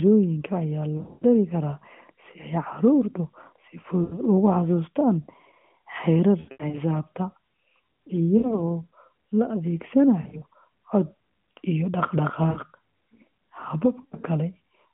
tirooyinka ayaa lagu dari karaa si ay carruurtu si fudud ugu xasuustaan xeerarka xisaabta, iyadoo la adeegsanayo cod iyo dhaqdhaqaaq; hababka kale